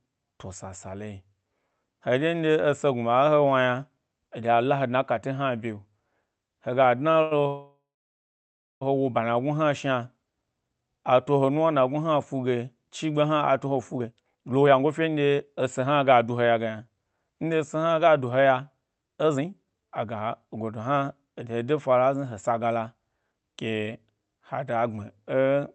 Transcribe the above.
to sasale. He dye ndye ese gnuna a he wna yna eɗye a la he dna e kate ɗye yna bye, hega dnalo he wo bama gnu hna shna, a to he nuwna nagnu hna fug e chi gbe hna a to he fug e lo ynan go gye ese hna ga duya ge yna, nɗye ese hna ga du he ya ezni aga godo hna eɗye he de fara zni he se gala, ke ha da gbmi ẻ